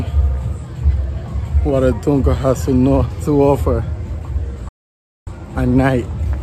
what El Tunco has to, know, to offer at night.